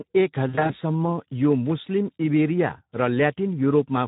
एक हजारसम्म यो मुस्लिम इबेरिया र ल्याटिन युरोपमा